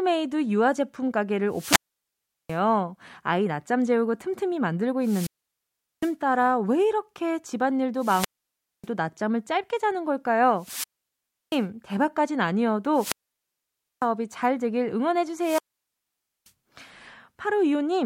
핸드메이드 유아 제품 가게를 중이에요. 아이 낮잠 재우고 틈틈이 만들고 따라 왜 이렇게 집안일도 낮잠을 짧게 자는 걸까요? 대박까진 아니어도 사업이 잘 되길 응원해주세요. 8525님,